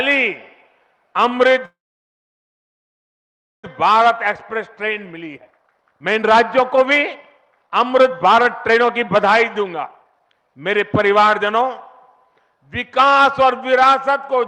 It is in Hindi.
पहली अमृत भारत एक्सप्रेस ट्रेन मिली है मैं इन राज्यों को भी अमृत भारत ट्रेनों की बधाई दूंगा मेरे परिवारजनों विकास और विरासत को